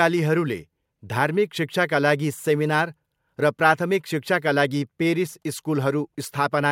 पोर्तुगालीहरूले धार्मिक शिक्षाका लागि सेमिनार र प्राथमिक शिक्षाका लागि पेरिस स्कुलहरू स्थापना